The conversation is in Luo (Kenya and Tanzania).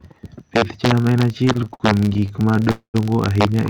Pith cham en achiel kuom gik madongo ahinya